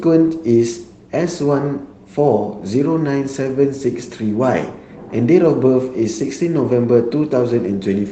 sequence is S one four zero nine seven six three Y and date of birth is sixteen November two thousand and twenty